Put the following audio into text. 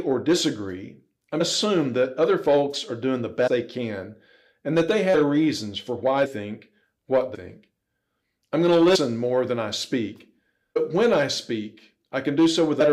or disagree, I'm assume that other folks are doing the best they can and that they have their reasons for why think what think. I'm going to listen more than I speak that when I speak, I can do so with better